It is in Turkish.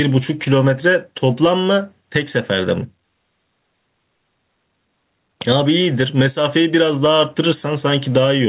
Bir buçuk kilometre toplam mı? Tek seferde mi? Abi iyidir. Mesafeyi biraz daha arttırırsan sanki daha iyi